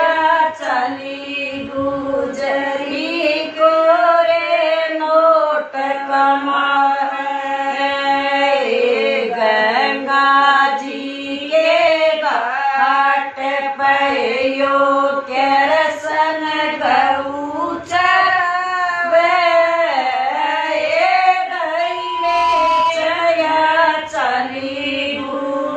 गुजरी को नोट कमा गंगा जी के घाट